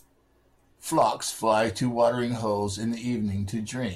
Flocks fly to watering holes in the evening to drink